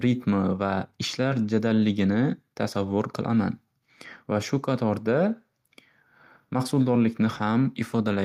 ritmi va ishlar jadalligini tasavvur qilaman va shu qatorda mahsuldorlikni ham ifodalaydi